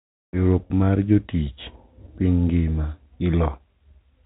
Riwruok mar jotich piny ngima ILO,